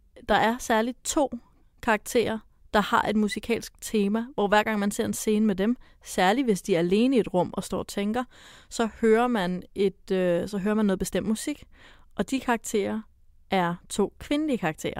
der er særligt to karakterer, der har et musikalsk tema, hvor hver gang man ser en scene med dem, særligt hvis de er alene i et rum og står og tænker, så hører man, et, øh, så hører man noget bestemt musik. Og de karakterer er to kvindelige karakterer.